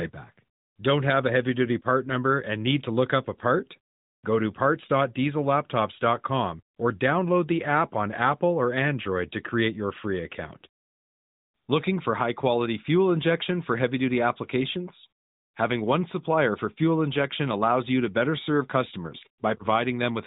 back. Don't have a heavy duty part number and need to look up a part? Go to parts.diesellaptops.com or download the app on Apple or Android to create your free account. Looking for high quality fuel injection for heavy duty applications? Having one supplier for fuel injection allows you to better serve customers by providing them with